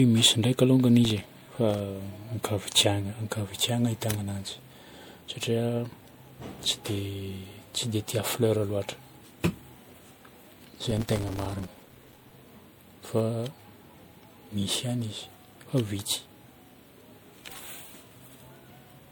misy ndraika alongany izy e, fa ankavitsiagna, ankavitsiagna ahitagna ananjy. Satria tsy dia, tsy dia tia fleur loatra. Zay no tegna marina. Fa misy ihany izy fa vitsy.